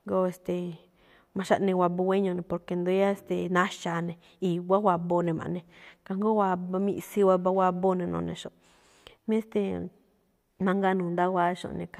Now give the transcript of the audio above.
jngó e̱ste̱e̱, ma̱xáꞌne waboo guéño ne̱, porque ndóo yáá, e̱ste̱e̱, naxa̱a ne̱, i̱wa̱á waboo ne̱ ma̱ꞌne. Kajngó waba miꞌsi, waba waboo ne̱ no̱ne̱xo̱ꞌ. Mí e̱ste̱e̱, mangaa nu̱ndáwa̱áxo̱ꞌ ne̱